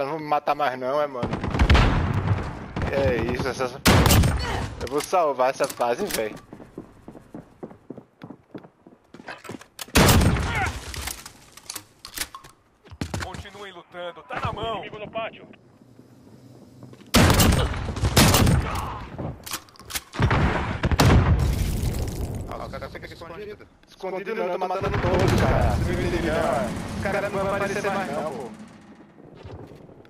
não vão me matar mais não, é, mano. É isso, essa... Eu vou salvar essa fase, velho. Continuem lutando, tá na mão. Inimigo no pátio. Ah, os caras só ficam escondidos. Escondido não, eu tô matando todos, cara. Você não entende não, é. Os caras não vão aparecer mais não, pô.